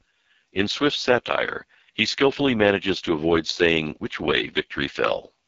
In Swift's satire, he skilfully manages to avoid saying which way victory fell.